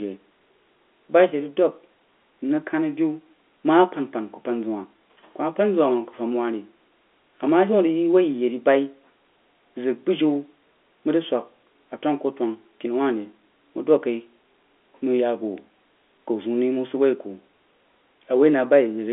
she bayi she rig dwəg mag kan avieu ma apan-pan ku pan zəg wa ku ma pan zəg wa məng ku fam w ri ama ʒim a rig woi yi yen bayi zəg bijiu məg zəg swəg a twən-ko twən kini wa ri məg dwəg kai məg ya gau zi ri məg wuh sid woi ku, a woi na bayi a yeid-yeid re